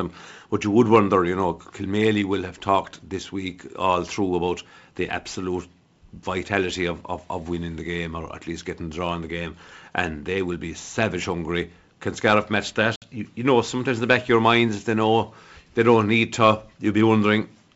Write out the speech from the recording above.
But you would wonder, you know, Kilmaley will have talked this week all through about the absolute vitality of, of, of winning the game or at least getting drawn in the game. And they will be savage hungry. Can Scariff match that? You, you know, sometimes in the back of your minds, if they know they don't need to, you'll be wondering,